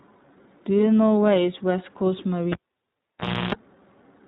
Do YOU know Where IS West Coast Marine